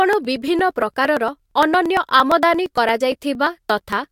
ବିଭିନ୍ନ ପ୍ରକାରର ଅନନ୍ୟ ଆମଦାନୀ କରାଯାଇଥିବା ତଥା